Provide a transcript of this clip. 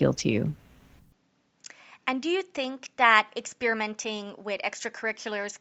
to you and do you think that experimenting with extracurriculars,